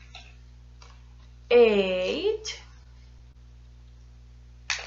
eight.